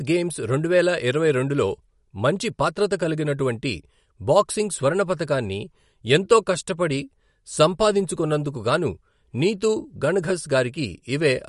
games రెండువేల ఇరవై రెండులో మంచి పాత్రత కలిగినటువంటి బాక్సింగ్ స్వర్ణ పతకాన్ని ఎంతో కష్టపడి సంపాదించుకొన్నందుకు గాను నీతూ ఘణ్ ఘస్ గారికి ఇవే